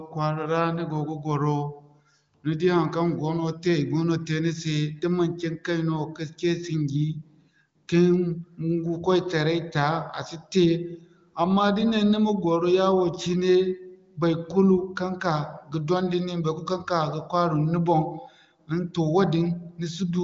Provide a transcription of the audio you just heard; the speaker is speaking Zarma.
kwaara ra ni go ga gwaro, ni di haŋkaŋ go ga te i goono tey ni se, da manci ni kay no ga tun ka ce sinji kin kway taray ta a si te. Amma da ni ne ni ma gwaro yawo cine, baikulu kaŋ ka ga donda niŋ, baikulu kaŋ ka ga kaarum ni boŋ, din toh wadin ni si du